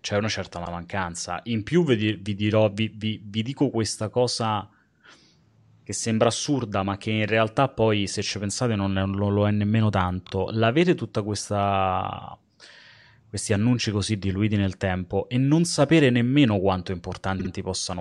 c'è una certa mancanza. In più vi, vi dirò, vi, vi, vi dico questa cosa che sembra assurda, ma che in realtà poi, se ci pensate, non, è, non lo è nemmeno tanto. L'avere tutta questa questi annunci così diluiti nel tempo e non sapere nemmeno quanto importanti possano